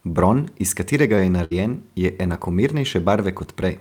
Bron, iz katerega je narejen, je enakomernejše barve kot prej.